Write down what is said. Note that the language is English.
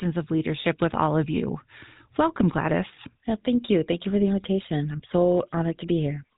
of leadership with all of you. Welcome, Gladys. thank you. Thank you for the invitation. I'm so honored to be here.